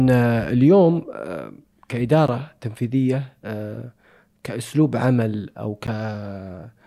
آه، اليوم آه، كاداره تنفيذيه آه، كاسلوب عمل او ك